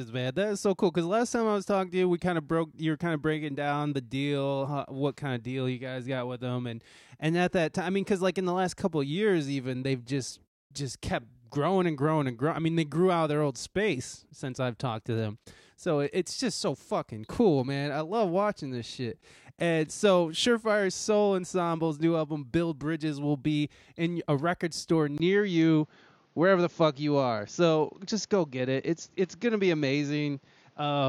man. That is so cool. Because last time I was talking to you, we kind of broke. You were kind of breaking down the deal, how, what kind of deal you guys got with them, and and at that time, I mean, because like in the last couple years, even they've just just kept growing and growing and growing. I mean, they grew out of their old space since I've talked to them. So it's just so fucking cool, man. I love watching this shit. And so Surefire Soul Ensemble's new album, Build Bridges, will be in a record store near you wherever the fuck you are. So just go get it. It's it's gonna be amazing. Um,